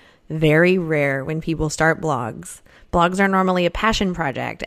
very rare when people start blogs. Blogs are normally a passion project